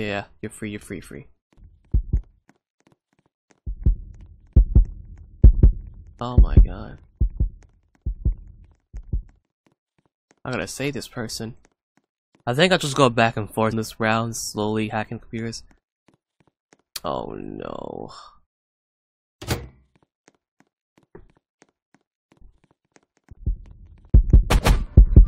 you're free, you're free, free. Oh my god. I gotta save this person. I think I'll just go back and forth in this round, slowly hacking computers. Oh no.